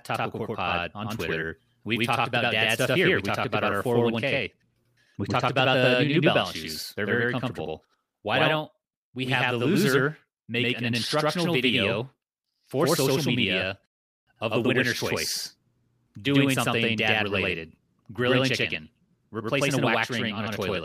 Taco Corp Pod on Twitter. We've talked about dad stuff here. We talked about our 401k. We talked about the new New Balance shoes. They're very comfortable. Why don't we have the loser make an instructional video for social media of the winner's choice, doing something dad related, grilling chicken, replacing a wax ring on a toilet,